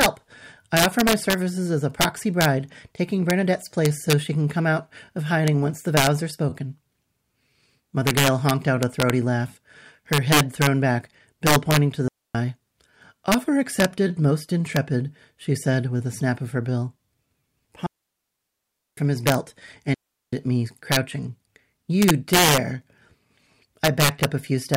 help. I offer my services as a proxy bride, taking Bernadette's place so she can come out of hiding once the vows are spoken. Mother Gale honked out a throaty laugh, her head thrown back, Bill pointing to the sky. Offer accepted, most intrepid, she said with a snap of her bill. Panos from his belt and it at me, crouching. You dare. I backed up a few